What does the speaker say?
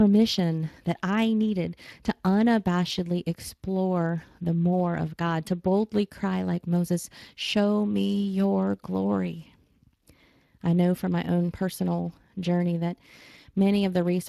permission that I needed to unabashedly explore the more of God, to boldly cry like Moses, Show me your glory. I know from my own personal journey that many of the